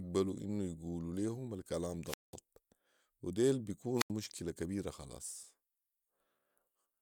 بيقبلوا انه يقولوا ليهم الكلام وديل بيكونوا مشكله كبيره خلاص